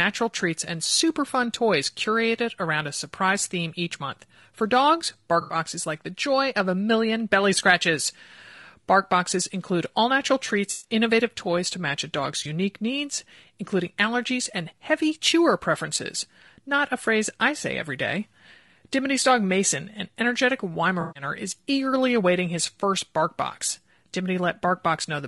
natural treats and super fun toys curated around a surprise theme each month. For dogs, BarkBox is like the joy of a million belly scratches. BarkBoxes include all natural treats innovative toys to match a dog's unique needs, including allergies and heavy chewer preferences not a phrase I say every day. Dimity's dog Mason, an energetic Weimaraner, is eagerly awaiting his first bark box. Dimity let Barkbox know the